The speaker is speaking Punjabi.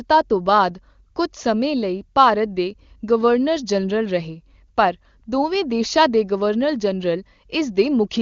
ਤੋਂ ਬਾਅਦ ਕੁਝ ਸਮੇਂ ਲਈ ਭਾਰਤ ਦੇ ਗਵਰਨਰ ਜਨਰਲ ਰਹੇ ਪਰ ਦੋਵੇਂ ਦੇਸ਼ਾਂ ਦੇ ਗਵਰਨਰ ਜਨਰਲ ਇਸ ਦੇ ਮੁੱਖੀ